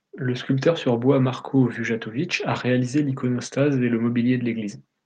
Le sculpteur sur bois Marko Vujatović a réalisé l'iconostase et le mobilier de l'église.